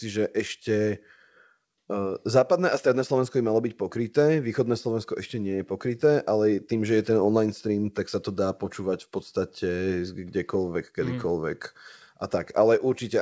si, že ešte Západné a stredné Slovensko by malo byť pokryté, východné Slovensko ešte nie je pokryté, ale tým, že je ten online stream, tak sa to dá počúvať v podstate kdekoľvek, mhm. kedykoľvek a tak. Ale určite